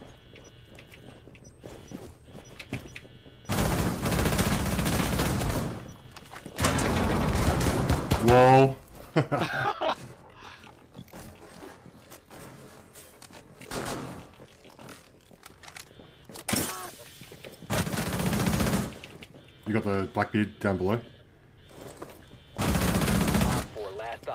Whoa. you got the Blackbeard down below? Last stop